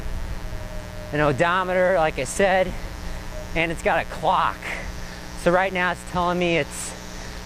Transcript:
an odometer, like I said, and it's got a clock. So right now it's telling me it's